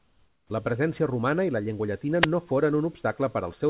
La presència romana i la llengua llatina no foren un obstacle per al seu